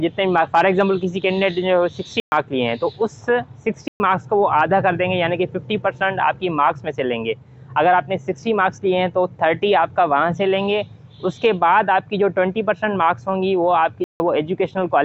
जितने marks for example किसी candidate ने सिक्सटी मार्क्स लिए हैं तो उस सिक्सटी मार्क्स को वो आधा कर देंगे यानी कि फिफ्टी परसेंट आपकी मार्क्स में से लेंगे अगर आपने सिक्सटी मार्क्स लिए हैं तो थर्टी आपका वहाँ से लेंगे उसके बाद आपकी जो ट्वेंटी परसेंट मार्क्स होंगी वो आपकी वो एजुकेशनल